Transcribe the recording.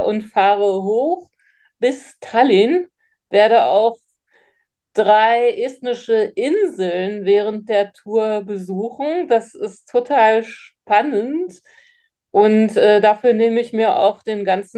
und fahre hoch bis Tallinn, werde auch drei estnische Inseln während der Tour besuchen. Das ist total spannend und äh, dafür nehme ich mir auch den ganzen